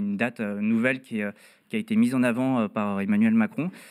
une date nouvelle qui, qui a été mise en avant par Emmanuel Macron.